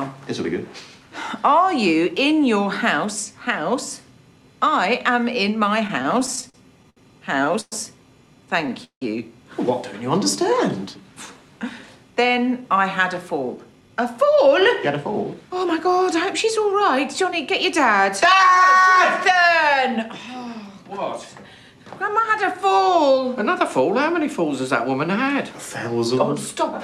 This'll be good. Are you in your house, house, I am in my house. House. Thank you. What don't you understand? Then I had a fall. A fall? You had a fall? Oh, my God, I hope she's all right. Johnny, get your dad. Dad! Jonathan! Oh, what? Grandma had a fall. Another fall? How many falls has that woman had? A thousand. Oh, stop